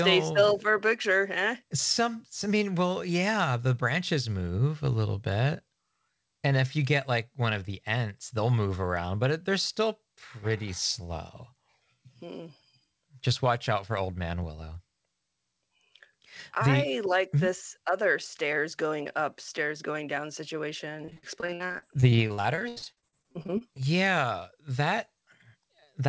stay don't, still for a picture. huh? Some, I mean, well, yeah, the branches move a little bit, and if you get like one of the ants, they'll move around, but it, they're still pretty slow. Hmm. Just watch out for Old Man Willow. The, I like mm-hmm. this other stairs going up, stairs going down situation. Explain that. The ladders? Mm-hmm. Yeah, that